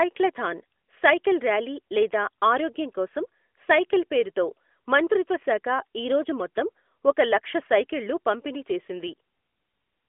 cyclothon, cycle rally లేదా ఆరోగ్యం కోసం సైకిల్ పేరుతో మంత్రిత్వ శాఖ ఈ రోజు మొత్తం ఒక లక్ష సైకిళ్ళు పంపిణి చేసింది